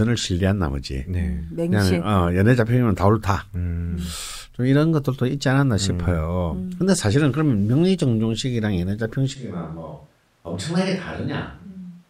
신뢰한 나머지 네. 맹시. 어, 연애 잡히면 다 옳다. 음. 좀 이런 것들도 있지 않았나 음. 싶어요. 음. 근데 사실은 그러면 명리정종식이랑 연애 잡형식이랑 뭐 엄청나게 다르냐? 음.